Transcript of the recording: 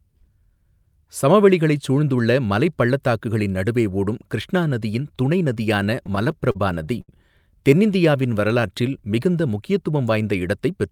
சமவெளிகளைச் சூழ்ந்துள்ள மலைப் பள்ளத்தாக்குகளின் நடுவே ஓடும் கிருஷ்ணா நதியின் துணை நதியான மலபிரபா நதி, தென்னிந்தியாவின் வரலாற்றில் மிகுந்த முக்கியம் வாய்ந்த இடத்தைப்